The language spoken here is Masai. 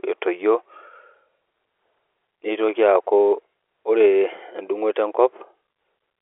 etoyieo nitoki aaku ore endung'oto enkop